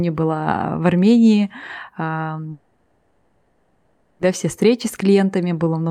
не была в Армении. А, да, все встречи с клиентами, было